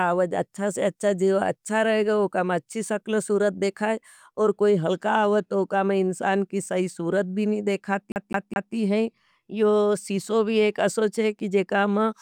आवज अच्छा से अच्छा जेवा अच्छा रहे गए, वो काम अच्छी सकल सूरत देखाएं। और कोई हलका आवत वो काम इनसान की सई सूरत भी नहीं देखाती हैं। यो सिसो भी एक अशो छे की जे काम